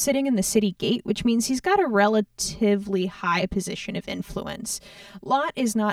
sitting in the city gate, which means he's got a relatively high position of influence. Lot is not